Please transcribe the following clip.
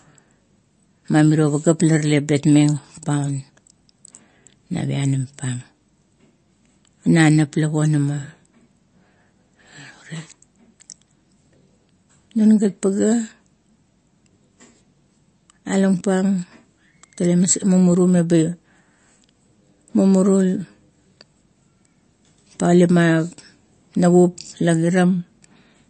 ma miro pageap la rale betmeng paun, na pianam pang na nap la ponama. Non gat pagea, alang pang tale maset mumuru meba, mumuru papaulip man navup la giram